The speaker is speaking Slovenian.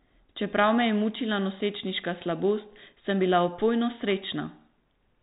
Čeprav me je mučila nosečniška slabost, sem bila opojno srečna.